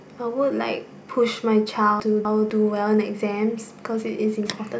I would like push my child to do well in exams because it is important